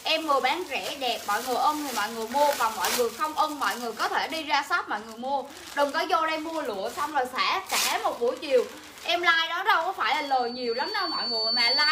em vừa bán rẻ đẹp mọi người ưng thì mọi người mua còn mọi người không ưng mọi người có thể đi ra shop mọi người mua đừng có vô đây mua lụa xong rồi xả cả một buổi chiều em like đó đâu có phải là lời nhiều lắm đâu mọi người mà like